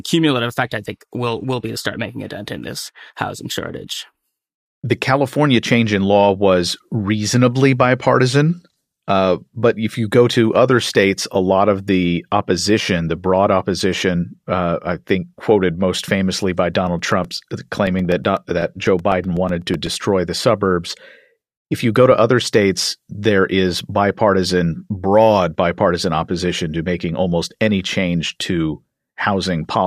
cumulative effect I think will will be to start making a dent in this housing shortage the California change in law was reasonably bipartisan. Uh, but if you go to other states, a lot of the opposition, the broad opposition, uh, I think quoted most famously by Donald Trump, claiming that that Joe Biden wanted to destroy the suburbs. If you go to other states, there is bipartisan, broad bipartisan opposition to making almost any change to housing